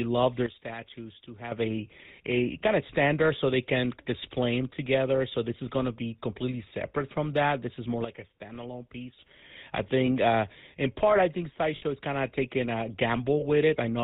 love their statues to have a a kind of standard so they can display them together. So this is going to be completely separate from that. This is more like a standalone piece. I think uh, in part, I think Sideshow is kind of taking a gamble with it. I know